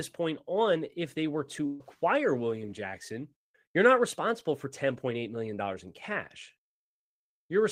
this point on, if they were to acquire William Jackson, you're not responsible for $10.8 million in cash. You're